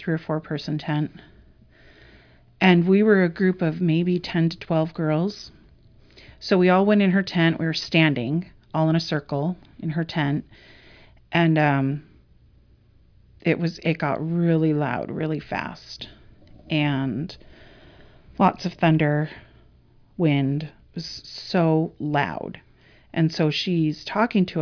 three or four person tent. And we were a group of maybe 10 to 12 girls. So we all went in her tent. We were standing all in a circle in her tent. And um, it was, it got really loud, really fast. And lots of thunder, wind. It was so loud. And so she's talking to